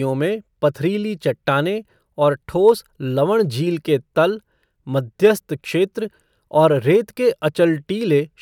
में पथरीली चट्टानें और ठोस लवण झील के तल, मध्यस्थ क्षेत्र और रेत के अचल टीले